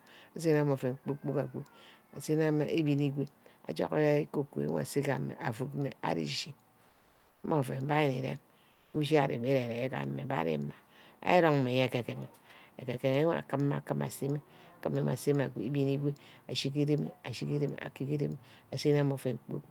oven kpor-kpork ago asene mme íbení ígo. ajug enh íko-koiase ke ame avud mme ari echi̍. mme mbe oven ari nni erem. mme ushi arigam ri íma ari rong mme aye agagenewo akímma akim ah seme ibeni îgo ajerime ajerime asene mme oven kpor-kpork.